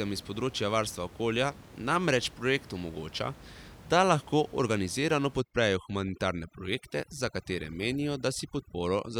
s področja varstva okolja, namreč projekt omogoča, da lahko organizirano podprejo humanitarne projekte, za katere menijo, da si podporo